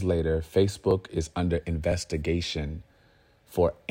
later, Facebook is under investigation for